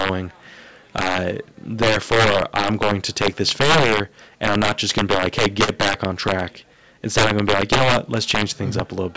going. Uh, therefore, I'm going to take this failure, and I'm not just going to be like, hey, get back on track. Instead, I'm going to be like, you know what? Let's change things mm-hmm. up a little